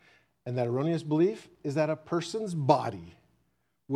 And that erroneous belief is that a person's body, which